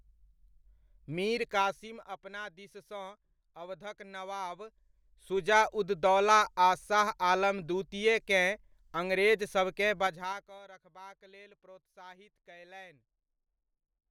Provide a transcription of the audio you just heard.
मीर कासिम अपना दिससँ अवधक नवाब शुजा उद दौला आ शाह आलम द्वितीयकेँ अंग्रेज सभकेँ बझा कऽ रखबाक लेल प्रोत्साहित कयलनि।